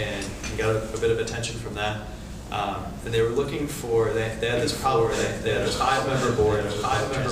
and got a, a, bit of attention from that. Um, and they were looking for, they, they had this problem that they, had a five member board for the public transit